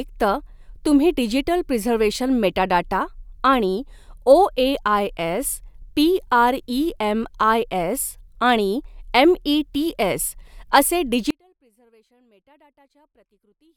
तुम्ही digital preservation metadata आणि OAIS PREMIS आणि एमईटीएस असॆ डिजिटल